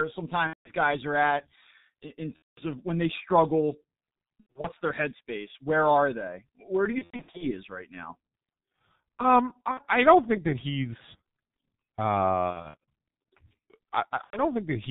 sometimes guys are at in of when they struggle, what's their headspace? Where are they? Where do you think he is right now? Um, I, I don't think that he's uh I, don't think that